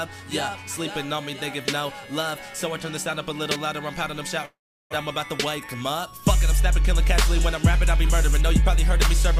Yeah, sleeping on me, they give no love. So I turn the sound up a little louder. I'm pounding them, shouting. I'm about to wake them up. Fuck it, I'm snapping, killing casually. When I'm rapping, I be murdering. No, you probably heard of me serving,